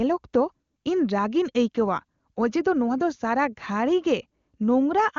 ᱚᱠᱛᱚ ᱤᱧ ᱨᱟᱹᱜᱤᱧ ᱟᱹᱭᱠᱟᱹᱣᱟ ᱚᱡᱮ ᱫᱚ ᱱᱚᱶᱟ ᱫᱚ ᱥᱟᱨᱟ ᱜᱷᱟᱹᱲᱤ ᱜᱮ ᱱᱚᱝᱨᱟ